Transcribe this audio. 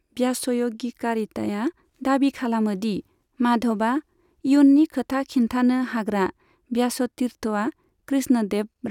व्यासय'गिकारिताया दाबि खालामो दि माधवा इयुन्नि खोथा खिन्थानो हाग्रा व्यासतीर्थआ कृष्ण देव